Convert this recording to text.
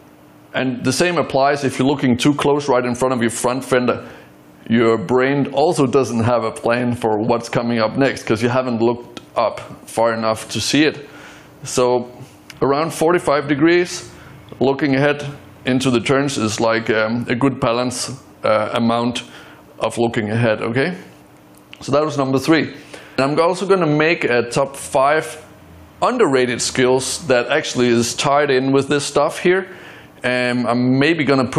And the same applies if you're looking too close right in front of your front fender. Your brain also doesn't have a plan for what's coming up next because you haven't looked up far enough to see it. So around 45 degrees, looking ahead into the turns is like um, a good balance uh, amount of looking ahead, okay? So that was number three. And I'm also gonna make a top five underrated skills that actually is tied in with this stuff here. and um, I'm maybe gonna put